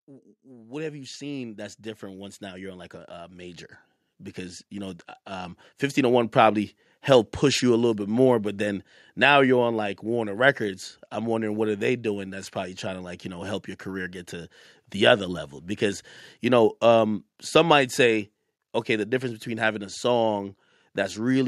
what have you seen that's different once now you're on like a, a major? Because you know, um, fifteen oh one probably helped push you a little bit more, but then now you're on like Warner Records. I'm wondering what are they doing that's probably trying to like you know help your career get to the other level because you know um, some might say okay the difference between having a song that's really